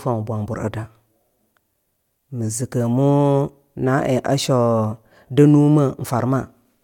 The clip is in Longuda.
for bwabur da mii zikemue na eng a shau da numeh farmah